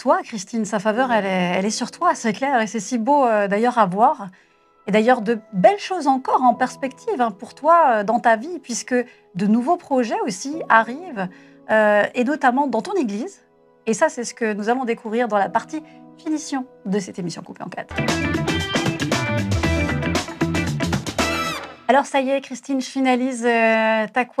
toi, Christine. Sa faveur, elle est, elle est sur toi, c'est clair, et c'est si beau euh, d'ailleurs à voir. Et d'ailleurs, de belles choses encore en perspective hein, pour toi euh, dans ta vie, puisque de nouveaux projets aussi arrivent, et notamment dans ton église. Et ça, c'est ce que nous allons découvrir dans la partie finition de cette émission coupée en quatre. Alors ça y est, Christine, je finalise euh, ta